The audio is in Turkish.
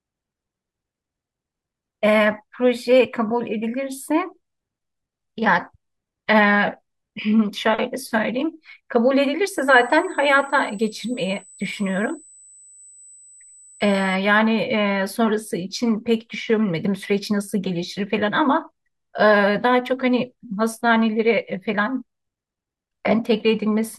E, proje kabul edilirse ya e, şöyle söyleyeyim. Kabul edilirse zaten hayata geçirmeyi düşünüyorum. E, yani e, sonrası için pek düşünmedim süreç nasıl gelişir falan ama e, daha çok hani hastanelere falan entegre edilmesini